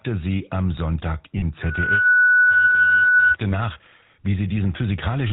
sie am Sonntag im ZDF. Kein Journalist fragte nach, wie sie diesen physikalischen